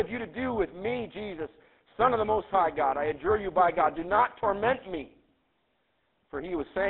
have you to do with me, Jesus, Son of the Most High God? I adjure you by God, do not torment me. For he was saying